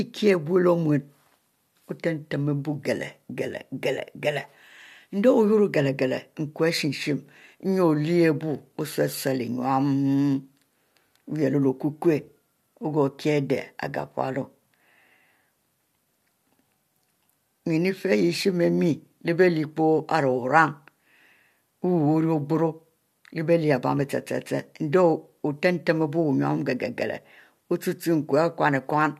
kie-kie bui leh omun oh tem-tem abiu gle-gle endieh yurro gle-gle nkur-ishn-shn inie olyieh biu osulu inue oyle leh okukwu ogoh kie adeh igofolu nyin ifieh ari ihieh shin mie ari wurin wu ori ogro leh bie mie chie-chie endieh otem tembie nyinu gle-gle o'ute-ute nkuie amu